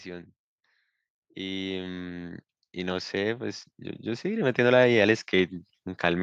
Y, mm, y no sé, pues yo, yo seguiré metiéndola ahí al skate con